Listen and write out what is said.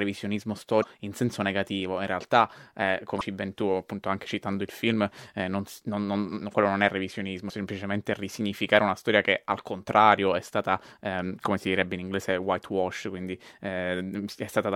revisionismo storico in senso negativo. In realtà, eh, come dici ben tu, appunto anche citando il film, eh, non, non, non, quello non è revisionismo, semplicemente risignificare una storia che al contrario è stata, ehm, come si direbbe in inglese, whitewash, quindi eh, è stata